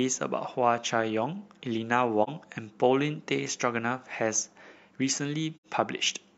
about Hua Chai Yong Eleanor Wong and Paulin Tay Straughan has recently published